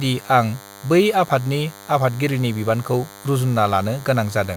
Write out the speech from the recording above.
आं बै आफादनि आफादगिरिनि बिबानखौ रूजुन्ना लानो गोनां जादों